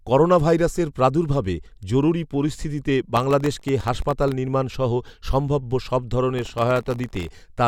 করোনাভাইরাসের প্রাদুর্ভাবে জরুরি পরিস্তিতিতে বাংলাদেশকে হাসপাতাল নির্মাণসহ সম্ভাব্য সব ধরনের সহায়তা দিতে তার